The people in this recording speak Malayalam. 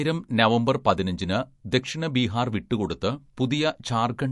നവംബര്‍ പതിനഞ്ചിന് ദക്ഷിണ ബീഹാർ വിട്ടുകൊടുത്ത് പുതിയ ജാർഖണ്ഡ്